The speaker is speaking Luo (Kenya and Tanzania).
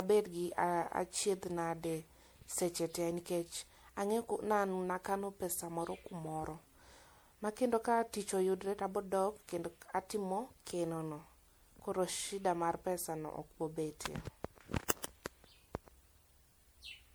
abed gi achiedh nade seche te nikech ang'eyo ku, ni an man akano pesa moro kumoro ma kendo ka tich oyudre tabodok kendo atimo keno no. Koro shida mar pesa no ok bo betie.